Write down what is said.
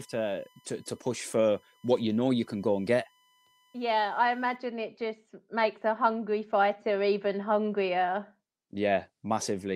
to, to to push for what you know you can go and get yeah i imagine it just makes a hungry fighter even hungrier yeah massively